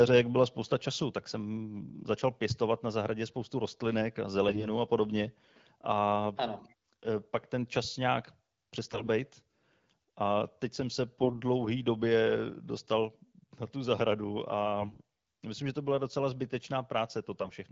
jaře, jak byla spousta času, tak jsem začal pěstovat na zahradě spoustu rostlinek a zeleninu a podobně. A ano. E, pak ten čas nějak přestal být. A teď jsem se po dlouhé době dostal na tu zahradu a Vlastně myslím, že to byla docela zbytečná práce to tam všechno